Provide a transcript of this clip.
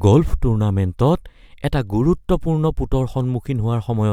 golf টুৰ্ণামেণ্টত এটা গুৰুত্বপূৰ্ণ পুটৰ সন্মুখীন হোৱাৰ